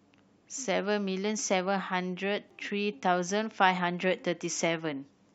seven million seven hundred three thousand five hundred thirty seven